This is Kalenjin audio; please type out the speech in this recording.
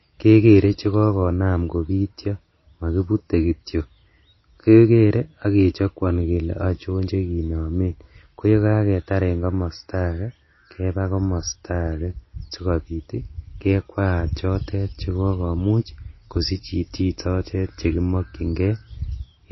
kekere chekokonam kobityo mokibute kityok, kekere ak kechokwoni kele ochon chekinomen koyekaketar en komosto ake kebaa komosto ake sikobit kekwaat chotet chekokomuch kosich itik chotet chekimokchingee